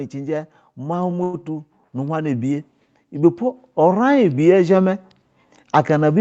kinji maun mutu nu uhana ibuyi ibe pa urin ubiya uzahɛ mɛ aka na abu bani